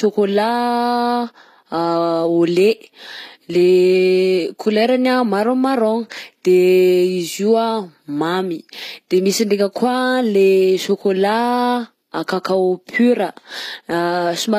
chocolat au lait, le couleur-ny marron marron, de izy io a mamy, de misy ndraika koa anh lay chocolat à cacao pur, somary